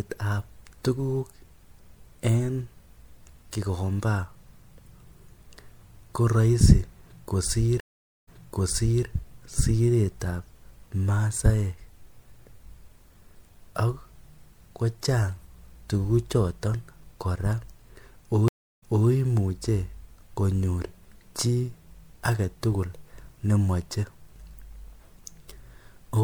ab tuguuk en kigombaa ko raisi kosiir Siret ab masaek ak kochaang tuguuk chotoon kora oo imuchei konyoor chii age tugul ne machei